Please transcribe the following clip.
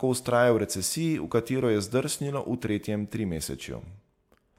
tako vztraja v recesiji, v katero je zdrsnilo v tretjem trimesečju.